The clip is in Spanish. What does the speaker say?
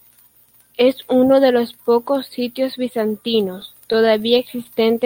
Es uno de los pocos sitios bizantinos todavía existentes